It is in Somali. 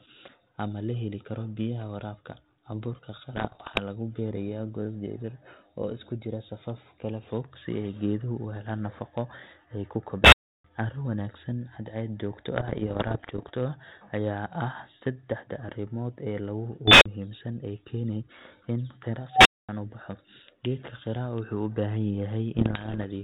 ama la heli karo biyaha waraabka. Abuurka qira waxaa lagu beerayaa godad yar yar oo isku jira safaf kala fog si ay geeduhu u helaan firaaqo ay ku kobcaan. Carro wanaagsan, cadceed joogto ah iyo waraab joogto ah ayaa ah saddexda arrimood ee ugu muhiimsan ee keena in qira fiican u baxo. Geedka qira wuxuu u baahan yahay in laga nadiifiyo